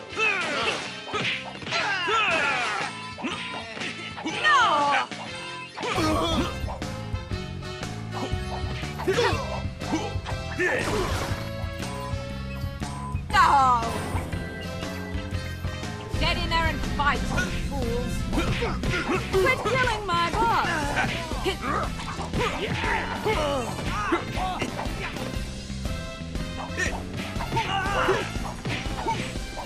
Oh! No! Go! Get in there and fight, fools! Quit killing my boss!